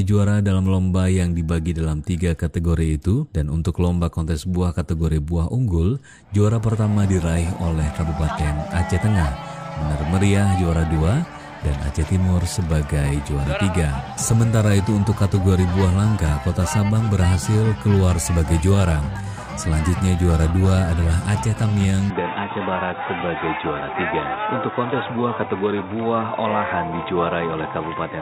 juara dalam lomba yang dibagi dalam tiga kategori itu dan untuk lomba kontes buah kategori buah unggul, juara pertama diraih oleh Kabupaten Aceh Tengah, Benar Meriah juara dua dan Aceh Timur sebagai juara tiga. Sementara itu untuk kategori buah langka, Kota Sabang berhasil keluar sebagai juara. Selanjutnya juara dua adalah Aceh Tamiang dan Aceh Barat sebagai juara tiga. Untuk kontes buah kategori buah olahan dijuarai oleh Kabupaten